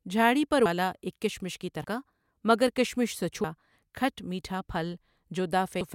جھاڑی پر والا ایک کشمش کی طرح کا مگر کشمش سے چھوٹا کھٹ میٹھا پھل جو دافع صفرا